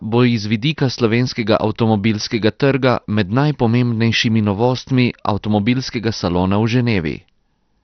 bo iz vidika slovenskega avtomobilskega trga med najpomembnejšimi novostmi avtomobilskega salona v Ženevi.